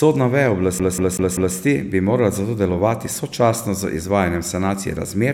Sodna veja oblasti bi morala zato delovati sočasno z izvajanjem sanacije razmer